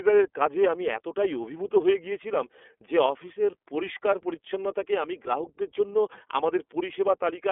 কাজে আমি এতটাই অভিভূত হয়ে গিয়েছিলাম যে, অফিসের পরিষ্কার পরিচ্ছন্নতাকে আমি গ্রাহকদের জন্য আমাদের পরিষেবা তালিকার